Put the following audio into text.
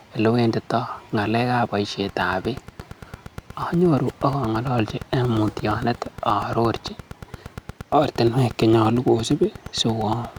ele wendito ng'alek ab boisiet ab beek anyoru ak ong'ololchi en mutyonet arorji ortinwek chenyolu kosib